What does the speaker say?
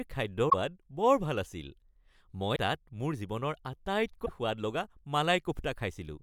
খাদ্যৰ সোৱাদ বৰ ভাল আছিল। মই তাত মোৰ জীৱনৰ আটাইতকৈ সোৱাদ লগা মালাই কোফটা খাইছিলোঁ।